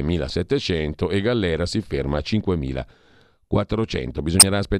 7.700, e Gallera si ferma a 5.400. Bisognerà aspettare